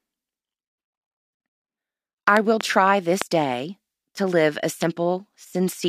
I will try this day to live a simple, sincere,